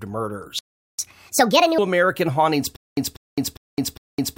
murders. So get a new American Hauntings